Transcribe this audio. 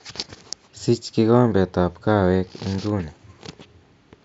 sich kigombet ab kahawek inguni